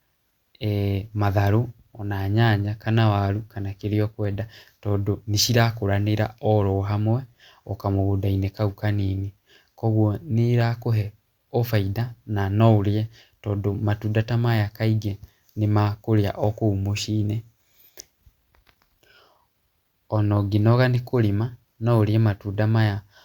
matharũ ona nyanya kana waru kana kĩrĩa ũkwenda, tondũ nĩ cirakũranĩra oro hamwe o kamũgũndainĩ o kau kanini. Koguo nĩ irakũhe o baida na no ũrĩe, tondũ matunda ta maya kaingĩ nĩ ma kũrĩa o kũu mũcinĩ. Ona ũngĩnoga nĩ kũrĩma no ũrĩe matunda maya